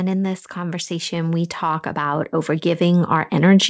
in this conversation, we talk about overgiving our energy,